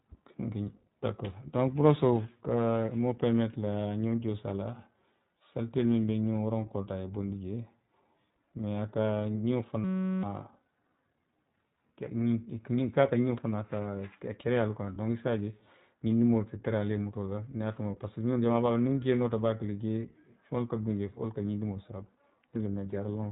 dakoori, donku borosoo. ka moo peerimeetiril e a ye a ňiŋ joosi a la. salitee minnu be ňiŋ woronkoolu to a ye i bondi jee. Mee a ka ňiŋo fanaw ke, ňiŋ, ňiŋ ka a,ňiŋo fanaŋ ka a kereyaa le kuwaa, donku i se a je ňiŋ dimoo te tariyaa la i mutoo la ňaato la. parisiko, jamaa baa niŋ jee noota baake le jee wo le ka, wo le ka ňiŋ dimoo saabu